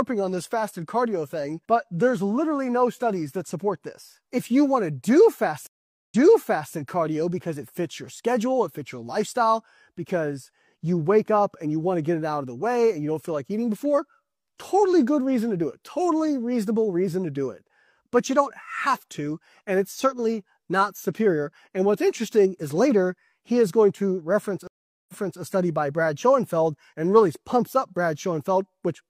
harping on this fasted cardio thing, but there's literally no studies that support this. If you want to do fasted cardio because it fits your schedule, it fits your lifestyle, because you wake up and you want to get it out of the way and you don't feel like eating before, totally good reason to do it. Totally reasonable reason to do it. But you don't have to, and it's certainly not superior. And what's interesting is later, he is going to reference a study by Brad Schoenfeld and really pumps up Brad Schoenfeld, which,